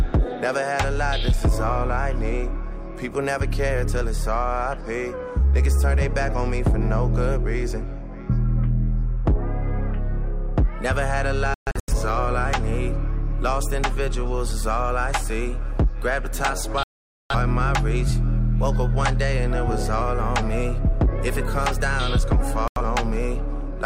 Never had a lot, this is all I need. People never care till it's RIP. Niggas turn their back on me for no good reason. Never had a lot, this is all I need. Lost individuals is all I see. Grab the top spot part of my reach. Woke up one day and it was all on me. If it comes down, it's gonna fall on me.